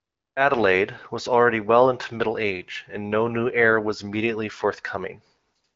Adelaide was already well into middle age and no new heir was immediately forthcoming.